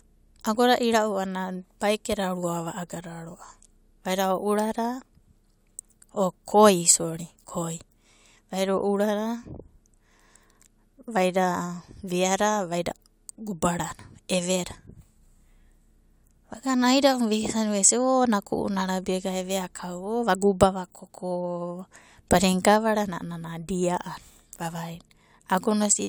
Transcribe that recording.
agoda ira'u a'ana baekeda rua ava agada ro'ava. Vaida o'urada o koi sori koi. Vaida ourada, vaida veada, vaida gubarada eveda. Vagana aida'u veisani'u vesia o naku'una arabi ega evakauva. O vaguba vakoko badina gavara na ana dia'ana vavaina agona osidi